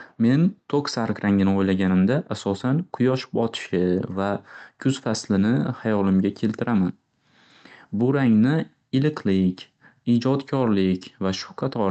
Men tok sariq rangini o'ylaganimda asosan quyosh botishi va kuz faslini hayolimga keltiraman. Bu rangni iliqlik, ijodkorlik va shu qatorda